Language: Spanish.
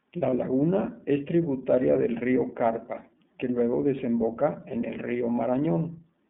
La laguna es tributaria del río Carpa, que luego desemboca en el río Marañón.